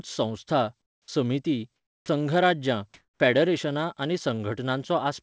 संस्था, समिती, संघराज्यां, फॅडरेशनां आनी संघटनांचो